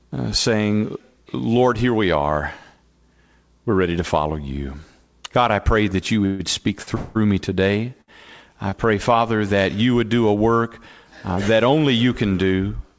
uh, saying, Lord, here we are. We're ready to follow you. God, I pray that you would speak through me today. I pray, Father, that you would do a work uh, that only you can do